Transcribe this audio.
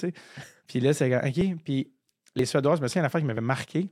sais. Puis là, c'est comme, OK. Puis les Suédois, je me souviens, d'une affaire qui m'avait marqué.